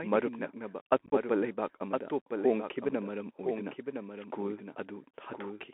ꯈ꯭ꯋꯥꯏꯗꯒꯤ ꯅꯛꯅꯕ ꯃꯔꯨꯞꯅ ꯑꯇꯣꯞꯄ ꯂꯩꯕꯥꯛ ꯑꯃꯗ ꯍꯣꯡꯈꯤꯕꯅ ꯃꯔꯝ ꯑꯣꯏꯗꯨꯅ ꯁ꯭ꯀꯨꯜ ꯑꯗꯨ ꯊꯥꯗꯣꯛꯈꯤ꯫